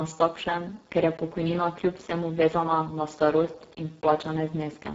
slabšem, ker je pokojnina kljub vsemu vezana na starost in vplačane zneske.